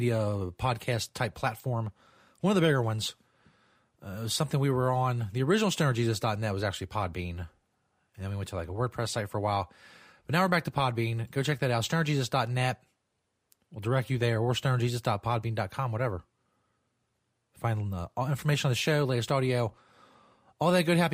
media podcast type platform, one of the bigger ones. Uh, something we were on the original stonerjesus.net was actually Podbean, and then we went to like a WordPress site for a while. But now we're back to Podbean. Go check that out. Stonerjesus.net will direct you there, or stonerjesus.podbean.com, whatever. Find uh, information on the show, latest audio, all that good happy